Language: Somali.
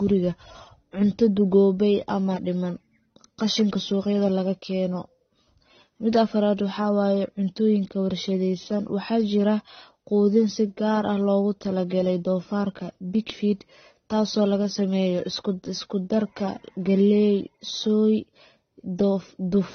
guriga: Cunto duugoobay ama dhiman, Qashinka suuqyada laga keeno Mida afarad waxawaye, Cuntooyin warshadaysan: Waxaa jira quudin si gaar ah loogu talagalay doofaarka pig feed, taasoo laga sameeyo isku-darka galley, soy,